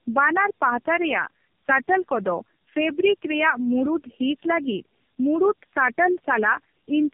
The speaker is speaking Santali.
ᱵᱟᱱᱟᱨ ᱯᱟᱦᱴᱟ ᱨᱮᱭᱟᱜ ᱥᱟᱴᱚᱞ ᱠᱚᱫᱚ ᱯᱷᱮᱵᱨᱤᱠ ᱨᱮᱭᱟᱜ ᱢᱩᱲᱩᱫ ᱦᱤᱸᱥ ᱞᱟᱹᱜᱤᱫ ᱢᱩᱲᱩᱫ ᱥᱟᱴᱚᱞ ᱥᱟᱞᱟᱜ